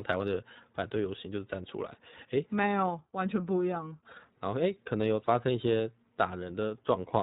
台湾的反对游行，就是站出来，哎，没有，完全不一样。然后哎，可能有发生一些打人的状况。